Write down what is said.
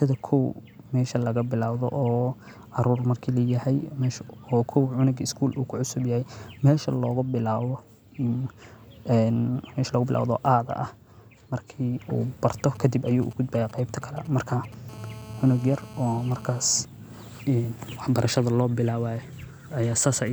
koow meesha lagabilowdo oo kow marku cunuga skolka kucusubyahay meesha logabilawo oo aa ah marku barto kadib ayu ugudbaya markas cunug yar oo waxbarashada lobilawayo marka sidas aya